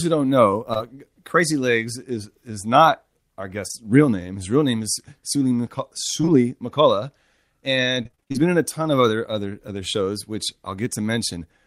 who don't know, uh, Crazy Legs is is not our guest's real name. His real name is Suli McCullough, Suli McCullough, and he's been in a ton of other other other shows, which I'll get to mention.